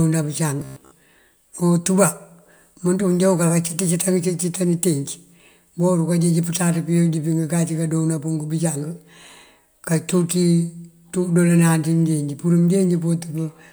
doona bëncang. O utúba umënţun ajá unduna kacët cëtan intenc ubá aruka jeej pënţaţ pëyooj pí ngënkac kandoona bëcang kanţú ţí undoolanan ţí mënjeenj pur mënjeenj pëwët